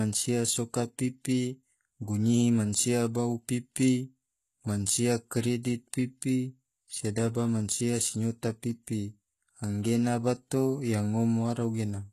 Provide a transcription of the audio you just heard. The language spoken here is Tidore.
mansia soka pipi, gunyihi mansia bau pipi, mansia kredit pipi, sedaba mansia sinyota pipi, anggena bato yang ngom waro gena.